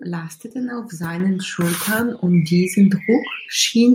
lasteten auf seinen Schultern und diesem Druck schien